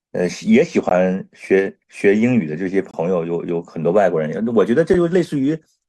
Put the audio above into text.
呃也喜欢学学英语的这些朋友有有很多外国人，我觉得这就类似于